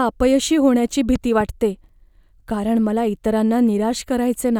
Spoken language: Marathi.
अपयशी होण्याची भीती वाटते कारण मला इतरांना निराश करायचे